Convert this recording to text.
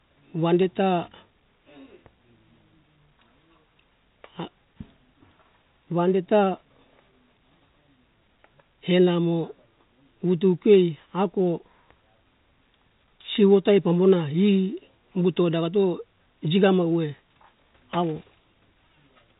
wande ta a wande ta henamo wutu kei ako siwo ta ai pambona e umbuto dawato jigama uwe awo